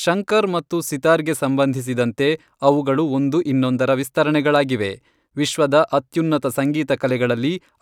ಶಂಕರ್ ಮತ್ತು ಸಿತಾರ್ಗೆ ಸಂಬಂಧಿಸಿದಂತೆ, ಅವುಗಳು ಒಂದು ಇನ್ನೊಂದರ ವಿಸ್ತರಣೆಗಳಾಗಿವೆ, ವಿಶ್ವದ ಅತ್ಯುನ್ನತ ಸಂಗೀತ ಕಲೆಗಳಲ್ಲಿ